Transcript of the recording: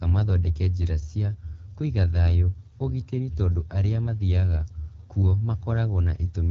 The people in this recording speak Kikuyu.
mathondeke njĩra cia kũiga thayũ na ũgitĩri tondũ arĩa mathiaga kuo makoragwo na itũmi